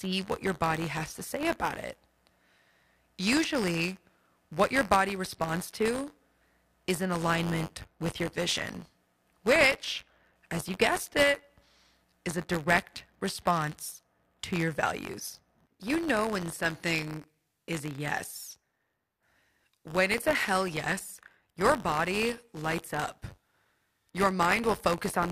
see what your body has to say about it. Usually, what your body responds to is in alignment with your vision, which, as you guessed it, is a direct response to your values you know when something is a yes. When it's a hell yes, your body lights up. Your mind will focus on